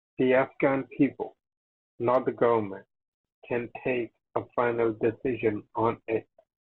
The Afghan people, not the government, can take a final decision on it.